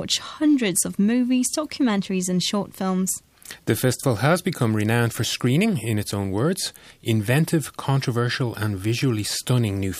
watch hundreds of movies, documentaries, and short films. The festival has become renowned for screening, in its own words, inventive, controversial, and visually stunning new